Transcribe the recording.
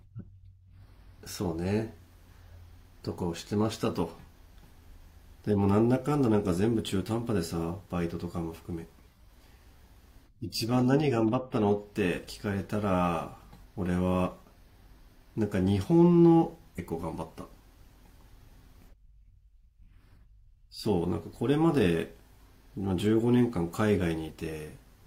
そうねとかをしてましたとでもなんだかんだなんか全部中途半端でさバイトとかも含め一番何頑張ったのって聞かれたら俺はなんか日本の結構頑張ったそうなんかこれまでまあ15年間海外にいて